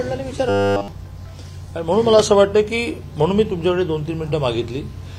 पडल्याने विचार करावा आणि म्हणून मला असं वाटतं की म्हणून मी तुमच्याकडे दोन तीन मिनिटं मागितली